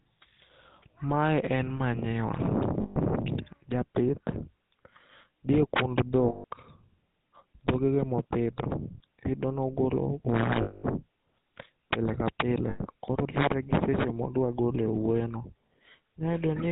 Mae en manure. Japith dhi e kund dhok ,dhogege mopidho. Iyudo ni ogolo owuoyo pile ka pile . Koro luwore gi seche ma odwa golo e owuoyono. Inya yudo ni,